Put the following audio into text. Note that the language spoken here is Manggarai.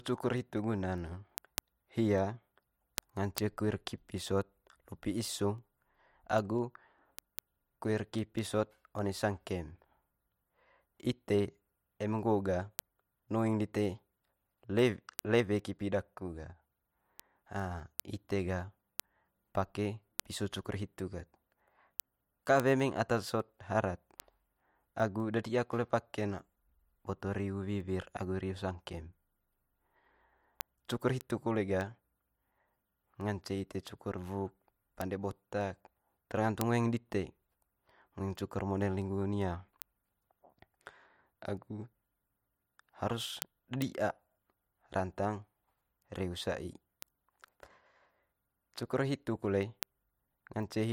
cukur hitu guna'n ne hia ngance kuir kipi sot lupi isung agu kuir kipi sot lupi isung agu kuir kipi sot one sangkem. Ite eme nggo ga nuing lite le- lewe kipi daku ga ite ga pake piso cukur hitu ked, kawe muing ata sot harat agu dedi'a kole pake'n ne boto reu wiwir agu reu sangkem. Cukur hitu kole ga ngance ite cukur wuk, pande botak tergantung ngoeng dite ngoeng cukur model nia agu harus di'a rantang reu sa'i. Cukur hitu kole ngance